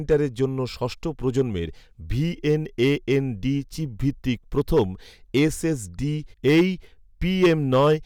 সেন্টারের জন্য ষষ্ঠ প্রজন্মের ভি এন.এ.এন.ডি চিপভিত্তিক প্রথম এস.এস.ডি এই